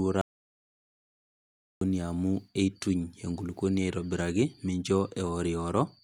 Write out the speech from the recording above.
enkulukuoni amu eituny enkulukuoni aitobiraki minchoo eorioro,